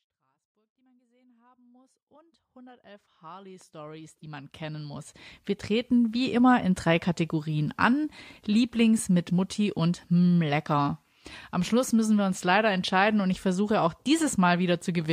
Straßburg, die man gesehen haben muss und 111 Harley Stories, die man kennen muss. Wir treten wie immer in drei Kategorien an. Lieblings mit Mutti und mm, lecker. Am Schluss müssen wir uns leider entscheiden und ich versuche auch dieses Mal wieder zu